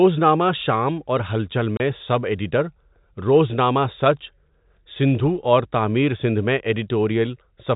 روزنامہ شام اور ہلچل میں سب ایڈیٹر، روزنامہ سچ، سندھو اور تعمیر سندھ میں ایڈیٹوریل